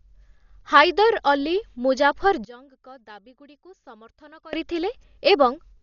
ହାଇଦର୍ ଅଲୀ, ମୁଜାଫର୍ ଜଙ୍ଗ୍‌ଙ୍କ ଦାବିଗୁଡ଼ିକୁ ସମର୍ଥନ କରିଥିଲେ ଏବଂ